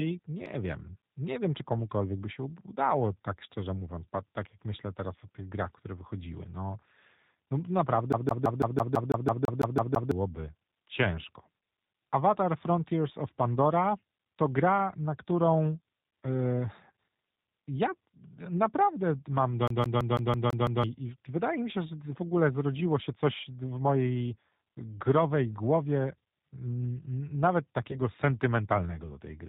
nie wiem. Nie wiem, czy komukolwiek by się udało, tak szczerze mówiąc, tak jak myślę teraz o tych grach, które wychodziły. No, no naprawdę byłoby ciężko. Avatar Frontiers of Pandora to gra, na którą yy, ja naprawdę mam do niej i wydaje mi się, że w ogóle zrodziło się coś w mojej growej głowie, mm, nawet takiego sentymentalnego do tej gry.